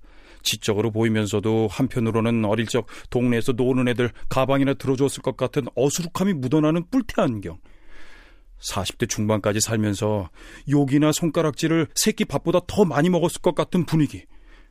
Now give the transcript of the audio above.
지적으로 보이면서도 한편으로는 어릴 적 동네에서 노는 애들 가방이나 들어줬을 것 같은 어수룩함이 묻어나는 뿔테안 경. 40대 중반까지 살면서 욕이나 손가락질을 새끼 밥보다 더 많이 먹었을 것 같은 분위기.